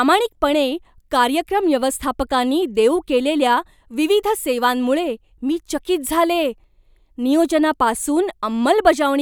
प्रामाणिकपणे, कार्यक्रम व्यवस्थापकानी देऊ केलेल्या विविध सेवांमुळे मी चकित झालेय, नियोजनापासून अंमलबजावणीपर्यंत